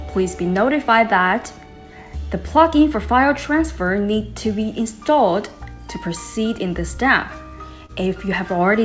please be notified that the plugin for file transfer need to be installed to proceed in this step. If you have already